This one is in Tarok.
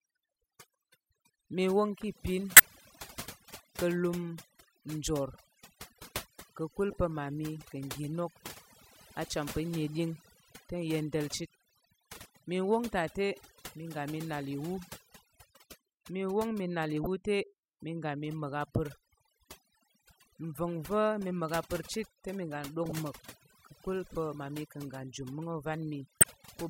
Mi wong ka̱ ipin ka̱ lum ndor ka̱kul pa̱ mmami ka̱ ga nok achan pa̱ neɗing te nyendal chit mi wong tan te mi ga mi nal iwu mi wong mi nal iwu te mi ga mi mek a perr nvanve mi mak ga pər chit te mi dok mok ka̱kul pa̱ mmami kang gan jum mung ovan mi ká̱